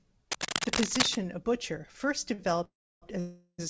The position of "butcher" first developed as a